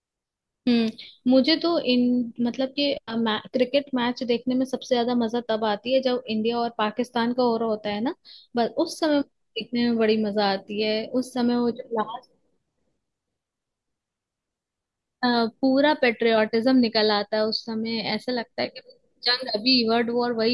हम्म मुझे तो इन मतलब कि अ, मै, क्रिकेट मैच देखने में सबसे ज्यादा मजा तब आती है जब इंडिया और पाकिस्तान का हो रहा होता है ना बस उस समय देखने में बड़ी मजा आती है उस समय वो जो लास्ट पूरा पेट्रियोटिज्म निकल आता है उस समय ऐसा लगता है कि जंग अभी वर्ल्ड वॉर वही